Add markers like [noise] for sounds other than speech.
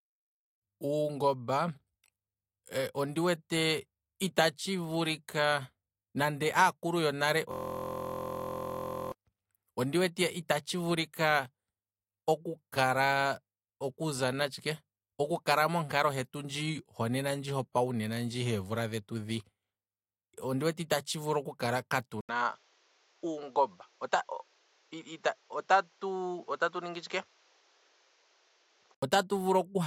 Uungomba, ondi wete kutya itatshi vulika nande aakulu yonale ondi wete ita tshivulika okukala, okuza natshike, okukala monaklo hetu ndji hevula dhetu dhi, ondi wete ita tshi vulu okukala katuna uungomba, [hesitation] otatu otatu ningi tshike, otatu vulu okuha